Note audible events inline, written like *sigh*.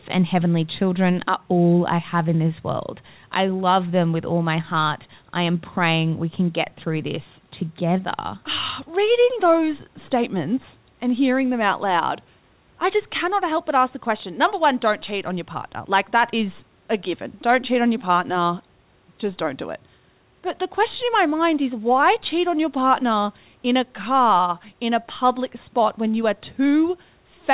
and heavenly children are all I have in this world. I love them with all my heart. I am praying saying we can get through this together. *sighs* Reading those statements and hearing them out loud, I just cannot help but ask the question. Number one, don't cheat on your partner. Like that is a given. Don't cheat on your partner. Just don't do it. But the question in my mind is why cheat on your partner in a car, in a public spot when you are too